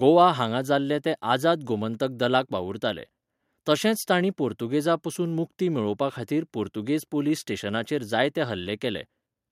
गोवा हांगा जाल्ले ते आजाद गोंमतक दलाक वावुरताले. तशेंच तांणीं पुर्तुगेजा पसून मुक्ती मेळोवपा खातीर पुर्तुगेज पोलीस स्टेशनाचेर जायते हल्ले केल्ले.